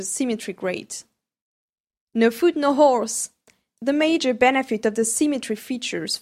symmetry grade. No foot no horse! The major benefit of the symmetry features